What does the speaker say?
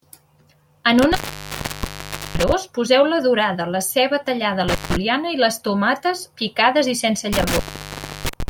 En poseu la dorada, la ceba tallada a juliana i les tomates picades i sense